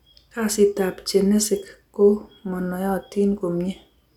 Kasit ab genesik ch komanaiyotin komyee